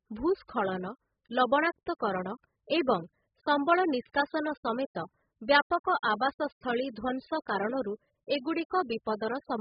ଭୂସ୍ଖଳନ, ଲବଣାକ୍ତକରଣ ଏବଂ ସମ୍ବଳ ନିଷ୍କାସନ ସମେତ ବ୍ୟାପକ ଆବାସସ୍ଥଳୀ ଧ୍ୱଂସ କାରଣରୁ ଏଗୁଡ଼ିକ ବିପଦର